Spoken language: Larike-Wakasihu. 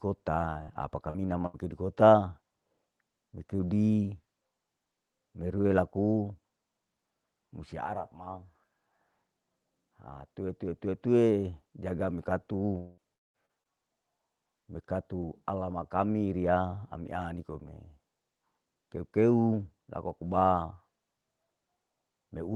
dikota, apa kamina ma mikeu dikota, ipudi merue laku musia arab ma, tue tue tue tue jaga mi kartu, mi kartu alama kami riya ani aa nikome, keu keu laku aku ba,